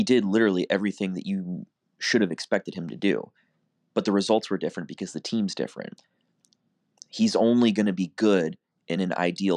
did literally everything that you should have expected him to do, but the results were different because the team's different. He's only going to be good in an ideal